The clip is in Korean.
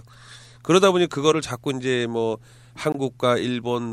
그러다 보니 그거를 자꾸 이제 뭐 한국과 일본